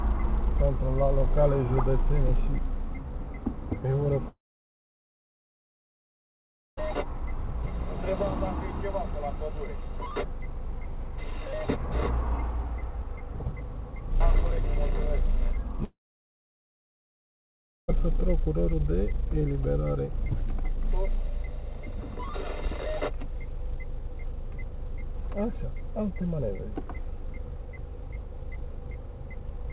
controla locale, județene și europarlamentare. Întrebam dacă e ceva pe la pădure. lasă procurorul de eliberare. Așa, alte manevre.